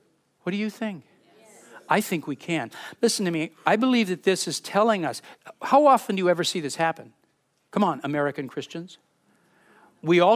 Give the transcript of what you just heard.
What do you think? Yes. I think we can. Listen to me. I believe that this is telling us. How often do you ever see this happen? Come on, American Christians. We all